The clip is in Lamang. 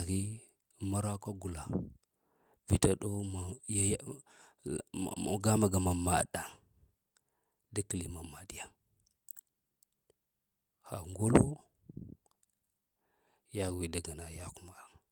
nəghi marakwa ŋ gula vita dow ma yaya maga maga mən mada. Da kli mamaɗiya. Ha ŋdu yahwe da gana yahw mham.